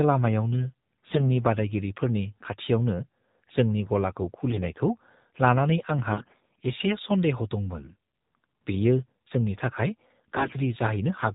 लामायावनो जोंनि बादायगिरिफोरनि खाथियावनो जोंनि गलाखौ खुलिनायखौ लानानै आंहा एसे सन्देह' दंमोन, बेयो जोंनि थाखाय गाज्रि जाहैनो हागौ